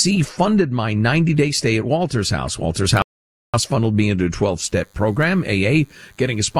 funded my 90 day stay at Walter's house. Walter's house funneled me into a 12 step program, AA. Getting a